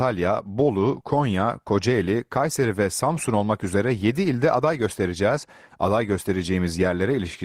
Antalya, Bolu, Konya, Kocaeli, Kayseri ve Samsun olmak üzere 7 ilde aday göstereceğiz. Aday göstereceğimiz yerlere ilişkin